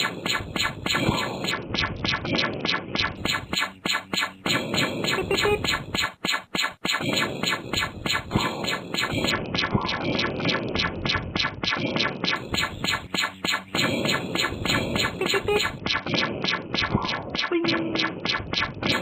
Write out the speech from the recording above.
Meow, meow, meow.